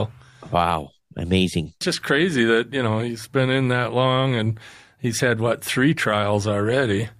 Wow, amazing. Just crazy that, you know, he's been in that long and he's had what three trials already,